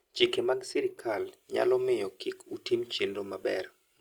Chike mag sirkal nyalo miyo kik utim chenro maber mar dhi bayo.